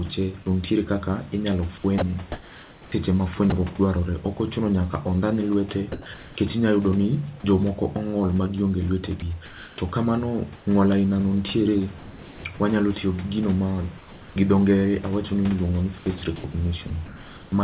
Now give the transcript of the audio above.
suche to nitiere kaka inyalo fwenye seche ma fwenyruok dwarore, ok ochuno nyaka ondhany lwete kech inyayudo ni jomoko ong'ol ma gionge lwete gi to kamano ng'ol ailano nitiere, wanyalo tiyo gi gino ma gi dho ngere awachonu ni iluongo ni [csface recognition.